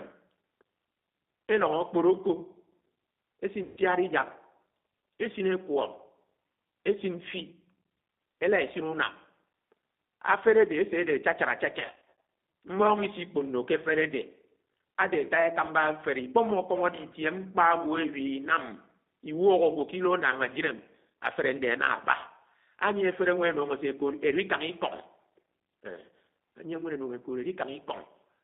elong ákporókó esin ñchiád ijak ésin ékwóng esin mfi esin ùnám. Afete adé àsé àdé achachád-acháchád mmòng isi ikpónó ké àfélé adé, ade ata ekámbá afélé ikpómó ikómó itie m̄kpá àgwo ewchi inám iwúok ágwo ke ilo ánnáng ajid afélé adé aná ábá. Anyie afele ñwen enongo esé ekood elikáng ikọng,